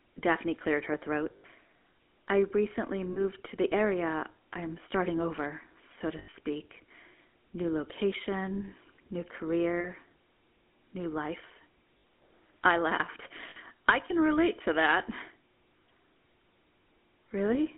Daphne cleared her throat. I recently moved to the area. I'm starting over, so to speak. New location, new career, new life. I laughed. I can relate to that. Really?